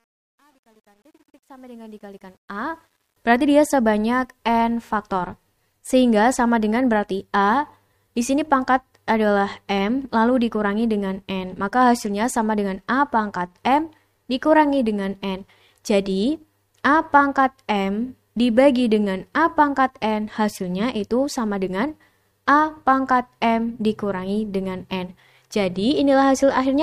dengan A dikalikan titik-titik sampai dengan dikalikan A berarti dia sebanyak n faktor. Sehingga sama dengan berarti A, di sini pangkat adalah M, lalu dikurangi dengan N. Maka hasilnya sama dengan A pangkat M dikurangi dengan N. Jadi, A pangkat M dibagi dengan A pangkat N, hasilnya itu sama dengan A pangkat M dikurangi dengan N. Jadi inilah hasil akhirnya